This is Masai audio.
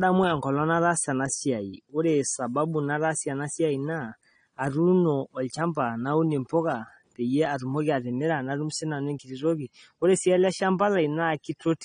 Kadamu naa ore sababu nataasie ena siai naa atuuno olchamba naun imbuka paatumoki atimira paatum siinanun enkoti toki ore sii eleshamba naa kitoti